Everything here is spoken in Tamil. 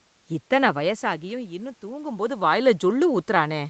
இத்தனை வயசாகியும் இன்னும் தூங்கும் போது வாய்ல ஜொள்ளு ஊத்துறானே.